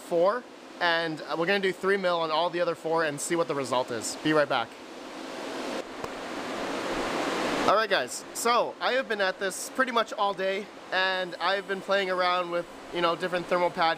four and uh, we're gonna do three mil on all the other four and see what the result is. Be right back. Alright guys, so I have been at this pretty much all day and I've been playing around with, you know, different thermal pad